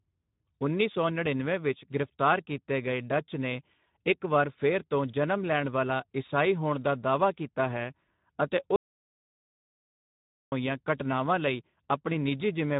ਉੱਨੀ ਸੌ ਨੜੀਨਵੇਂ ਵਿੱਚ ਗ੍ਰਿਫਤਾਰ ਕੀਤੇ ਗਏ ਡਚ ਨੇ ਇੱਕ ਵਾਰ ਫਿਰ ਤੋਂ ਜਨਮ ਲੈਣ ਵਾਲਾ ਈਸਾਈ ਹੋਣ ਦਾ ਦਾਅਵਾ ਕੀਤਾ ਹੈ ਅਤੇ ਹੋਈਆਂ ਘਟਨਾਵਾਂ ਲਈ ਆਪਣੀ ਨਿੱਜੀ ਜ਼ਿੰਮੇਵਾਰੀ